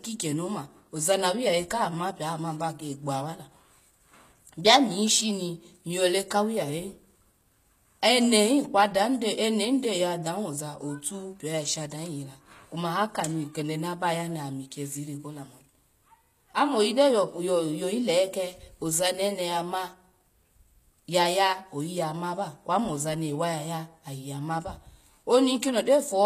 kyeni oma oza na wiyeye kaha mapini ahaba gbawa, biami ishini ny yole kawi yaye hini enehin wo dahin, enehin gyo yadahin oza out pini oya shadahin iyi la kuma haka kede nabatani amikize ri kolamu oni. Amoyi gyo yoyi leke ozanene ya ma ya ya oyi yamaba kwo mo za ne wa ya ya oyi yamaba. Oni inkono gyo vu